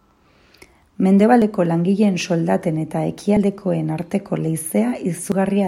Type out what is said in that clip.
Mendebaldeko langileen soldaten eta ekialdekoenen arteko leizea izugarria